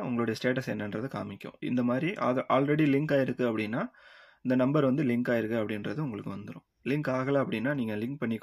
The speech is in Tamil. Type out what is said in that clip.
உங்களுடைய ஸ்டேட்டஸ் என்னன்றது காமிக்கும் இந்த மாதிரி ஆதார் ஆல்ரெடி லிங்க் ஆகிருக்கு அப்படின்னா இந்த நம்பர் வந்து லிங்க் ஆகிருக்கு அப்படின்றது உங்களுக்கு வந்துடும் லிங்க் ஆகலை அப்படின்னா நீங்கள் லிங்க்